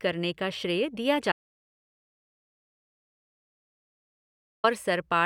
करने का श्रेय दिया और सरपाड़ा